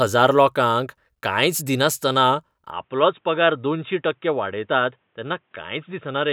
हजार लोकांक कांयच दिनासतना आपलोच पगार दोनशी टक्के वाडयतात तेन्ना कांयच दिसना रे